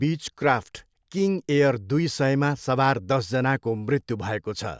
Beechcraft King Air दुई सयमा सवार दसजनाको मृत्यु भएको छ।